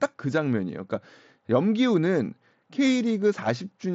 딱 그 장면이에요. 그러니까 염기훈은 K리그 40주년